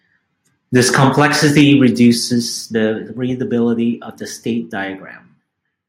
This complexity reduces the readability of the state diagram.